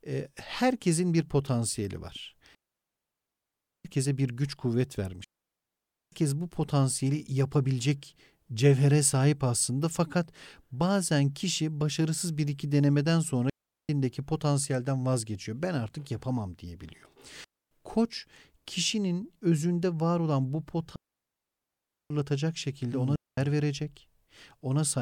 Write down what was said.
Ee, herkesin bir potansiyeli var. herkese bir güç kuvvet vermiş. Herkes bu potansiyeli yapabilecek cevhere sahip aslında fakat bazen kişi başarısız bir iki denemeden sonra kendindeki potansiyelden vazgeçiyor. Ben artık yapamam diyebiliyor. Koç kişinin özünde var olan bu potansiyeli hatırlatacak şekilde hmm. ona değer verecek. Ona